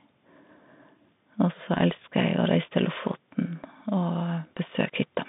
Og så elsker jeg å reise til Lofoten og besøke hytta